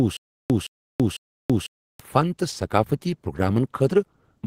فن تہٕ ثقافتی پرٛوگرامن خٲطرٕ